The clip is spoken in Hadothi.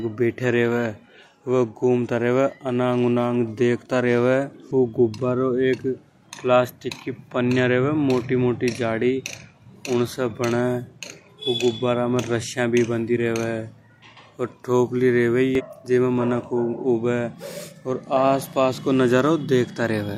बेटियां रेवे वे घूमता रेवे देखता रेवे उनंग। जाड़ी जाड़ी उन से बण ऊ गुब्बारा में रस्सिया भी बन्दी रेवे। वा थोपली रेवे ही जीमे मनक ऊबे ओर आस पास को नज़ारों देखता